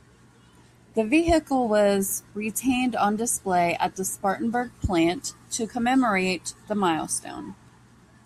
The vehicle was retained on display at the Spartanburg Plant to commemorate the milestone.